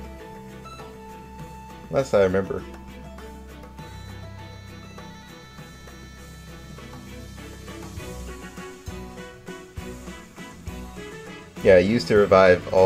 Unless I remember. Yeah, used to revive all